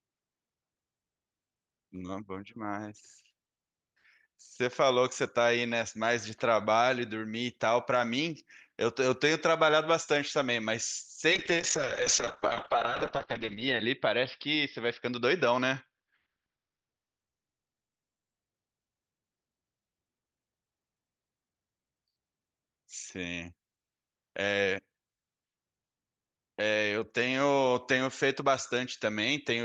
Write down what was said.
não, bom demais. Você falou que você está aí, né, mais de trabalho, e dormir e tal. Para mim, eu, t- eu tenho trabalhado bastante também, mas sem ter essa, essa pa- parada para academia ali, parece que você vai ficando doidão, né? Sim. É, é, eu tenho, tenho feito bastante também,